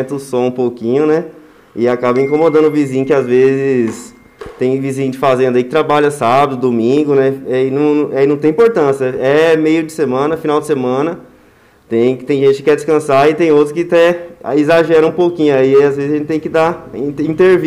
o som um pouquinho, né? E acaba incomodando o vizinho, que às vezes tem vizinho de fazenda aí que trabalha sábado, domingo, né? É, e não, aí é, não tem importância. É meio de semana, final de semana tem, tem gente que quer descansar e tem outros que até exagera um pouquinho. Aí às vezes a gente tem que dar, intervir